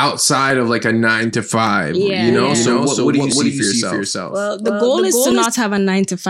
outside of like a nine to five, yeah. you know? So what, what do you see for yourself? Well, the goal is to not have a nine to